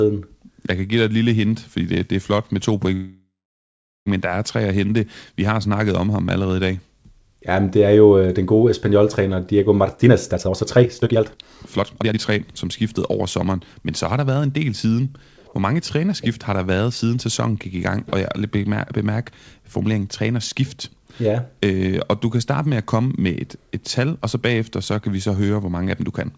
Jeg kan give dig et lille hint, fordi det, det er flot med to point, men der er tre at hente. Vi har snakket om ham allerede i dag. Jamen, det er jo øh, den gode espanjoltræner Diego Martinez, der har taget over, så tre stykker i alt. Flot, og det er de tre, som skiftede over sommeren. Men så har der været en del siden. Hvor mange trænerskift har der været, siden sæsonen gik i gang? Og jeg bemærk, bemærke formuleringen trænerskift. Ja. Øh, og du kan starte med at komme med et, et tal, og så bagefter så kan vi så høre, hvor mange af dem du kan.